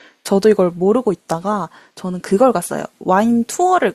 저도 이걸 모르고 있다가 저는 그걸 갔어요. 와인 투어를